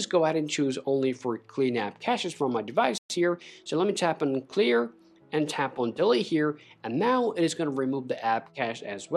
just go ahead and choose only for clean app caches from my device here. So let me tap on clear and tap on delete here and now it is going to remove the app cache as